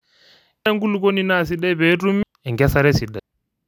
enkulukuoni naa sidai peetumi enkesare sidai